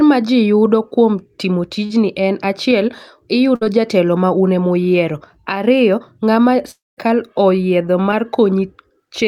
ma ji yudo kuom timo tijni en achiel iyudo jatelo ma un emuyiero .Ariyo ng'ama sirikal oyiedho mar konyi